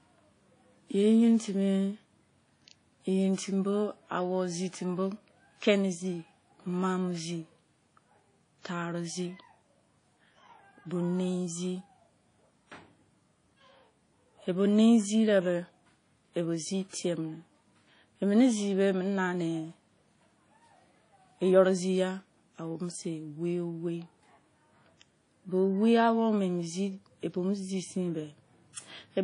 Ye yerin timi!! Yerin timi bo awou zi timi bo, keni zi mamii zi, taru zi, bo nei zi bo nei zi debe, e bo zi tie mune. emene zi be, emene nane eyoror zi agha awou bo se owei owei. bo owel ya awou bo emu zi sine be